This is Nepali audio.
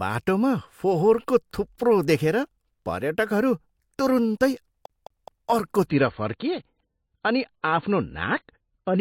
बाटोमा फोहोरको थुप्रो देखेर पर्यटकहरू तुरुन्तै अर्कोतिर फर्किए अनि आफ्नो नाक अनि